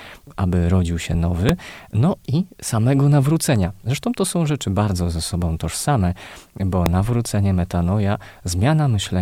aby rodził się nowy, no i samego nawrócenia. Zresztą to są rzeczy bardzo ze sobą tożsame, bo nawrócenie, metanoja, zmiana myślenia,